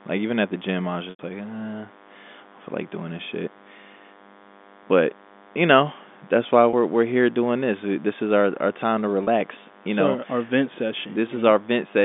Like even at the gym, I was just like, uh, I feel like doing this shit. But you know, that's why we're we're here doing this. This is our, our time to relax. You so know, our, vent session. This is our vent